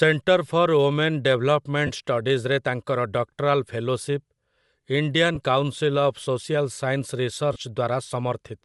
Centre for women development ଷ୍ଟଡିଜ୍‌ରେ ତାଙ୍କର doctoral fellowship, Indian council of social science research ଦ୍ୱାରା ସମର୍ଥିତ ।